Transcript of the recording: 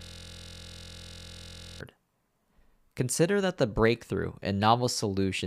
backward. Consider that the breakthrough and novel solutions